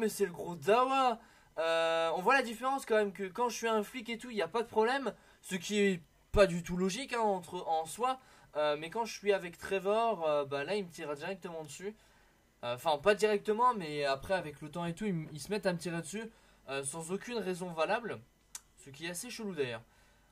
mais c'est le gros Dawa euh, on voit la différence quand même que quand je suis un flic et tout, il n'y a pas de problème. Ce qui est pas du tout logique hein, entre, en soi. Euh, mais quand je suis avec Trevor, euh, bah là il me tire directement dessus. Enfin pas directement, mais après avec le temps et tout, ils, se mettent à me tirer dessus sans aucune raison valable. Ce qui est assez chelou d'ailleurs.